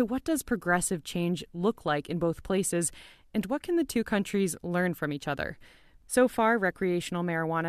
what does progressive change look like in both places, and what can the two countries learn from each other? So far, recreational marijuana